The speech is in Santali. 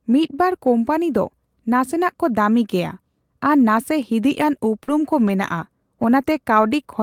ᱢᱤᱫᱵᱟᱨ ᱠᱳᱢᱯᱟᱱᱤ ᱫᱚ ᱱᱟᱥᱮᱱᱟᱜ ᱠᱚ ᱫᱟᱢᱤ ᱜᱮᱭᱟ ᱟᱨ ᱱᱟᱥᱮ ᱦᱤᱫᱤᱡ ᱟᱱ ᱩᱯᱨᱩᱢ ᱠᱚ ᱢᱮᱱᱟᱜᱼᱟ ᱚᱱᱟᱛᱮ ᱠᱟᱣᱰᱤ